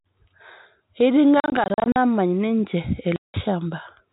Eisting'o enkata namany ninche eleshamba